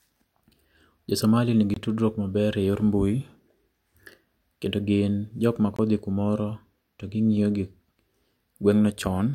josomali nigi tudruok maber eyor mbui kendo gin jok makodhi kumore to gingio gi gwengne chon